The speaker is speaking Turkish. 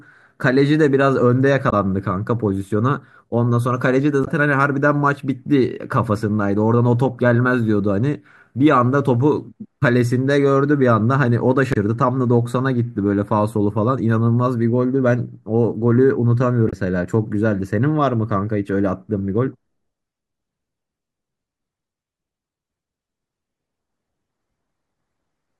Kaleci de biraz önde yakalandı kanka pozisyona. Ondan sonra kaleci de zaten hani harbiden maç bitti kafasındaydı. Oradan o top gelmez diyordu hani. Bir anda topu kalesinde gördü bir anda. Hani o da şaşırdı. Tam da 90'a gitti böyle faul solu falan. İnanılmaz bir goldü. Ben o golü unutamıyorum mesela. Çok güzeldi. Senin var mı kanka hiç öyle attığın bir gol?